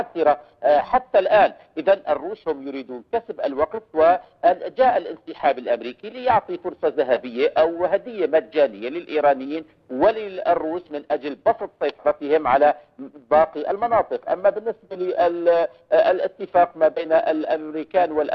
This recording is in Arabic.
متعثرة آه، نعم. حتى الآن إذا الروس هم يريدون كسب الوقت وجاء الانسحاب الأمريكي ليعطي فرصة ذهبية أو هدية مجانية للإيرانيين وللروس من أجل بسط سيطرتهم على باقي المناطق أما بالنسبة للاتفاق ما بين الأمريكان